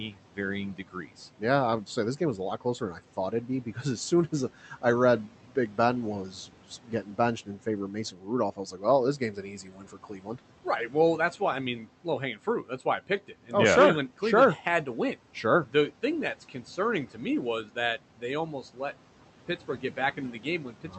varying degrees. Yeah, I would say this game was a lot closer than I thought it'd be because as soon as I read Big Ben was getting benched in favor of Mason Rudolph, I was like, well, this game's an easy win for Cleveland. Right. Well, that's why, I mean, low hanging fruit. That's why I picked it. And oh, yeah. Cleveland, Cleveland sure. had to win. Sure. The thing that's concerning to me was that they almost let Pittsburgh get back into the game when Pittsburgh